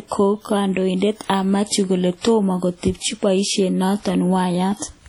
kandoinatet tab Mathew kole tomo kotebchi boisho noton wunyat.